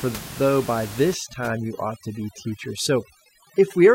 for though by this time you ought to be teachers. So if we ever